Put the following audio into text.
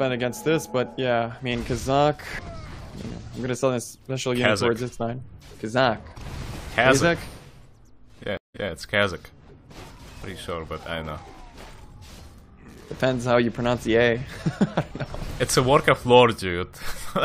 against this, but yeah, I mean, Kazak... I'm gonna sell this special unit Kazakh. towards this time. Kazak. Kazak. Yeah, it's Kazak. Pretty sure, but I know. Depends how you pronounce the A. it's a work of lore, dude.